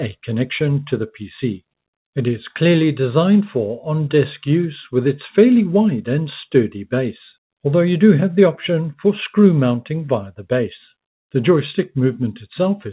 connection to the PC. It is clearly designed for on-desk use with its fairly wide and sturdy base although you do have the option for screw mounting via the base. The joystick movement itself is